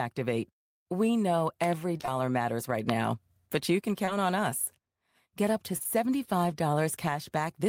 activate. We know every dollar matters right now, but you can count on us. Get up to $75 cash back this